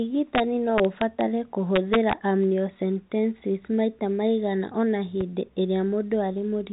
Ũrigitani no ũbatare kũhũthĩra amniocentesis maita maigana ũna hĩndĩ ĩrĩa mũndũ arĩ mũritũ.